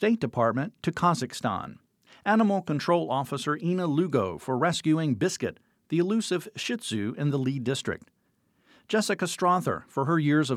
State Department to Kazakhstan. Animal Control Officer Ina Lugo for rescuing Biscuit, the elusive Shih Tzu in the Lee District. Jessica Strother for her years of